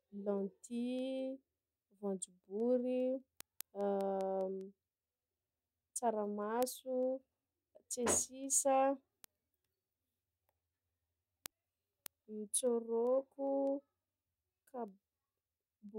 lanty, voanjobory, tsaramaso, tsesisa, vontsoroko, kab-